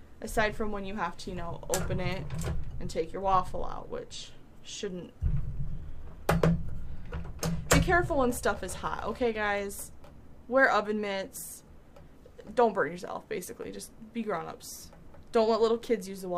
Aside from when you have to, you know, open it and take your waffle out, which shouldn't. Be careful when stuff is hot, okay, guys? Wear oven mitts. Don't burn yourself, basically. Just be grown ups. Don't let little kids use the